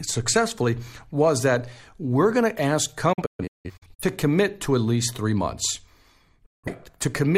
successfully was that we're going to ask companies to commit to at least three months right? To commit